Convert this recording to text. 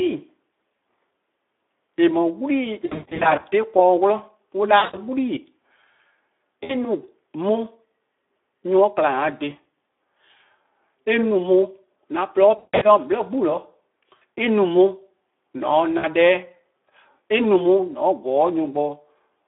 'Wlii, :en no-a 'wlii :a 'dhe-a 'o ken-dih, an 'da-dih-a 'wlii, en no-eh nyor+-a kma an dhih, en no-eh an-a' :porluh-a 'pehn-dih 'de :on 'bli 'gbu, en no-eh an deh bo, en no-eh an pobo: 'de nyor bo,